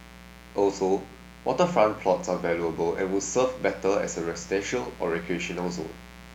also waterfront plots are valuable and would serve better as a residential or recreational zone